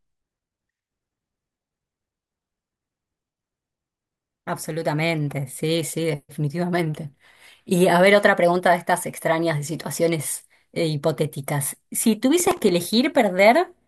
Absolutamente, sí, sí, definitivamente. Y a ver, otra pregunta de estas extrañas de situaciones eh, hipotéticas. Si tuvieses que elegir perder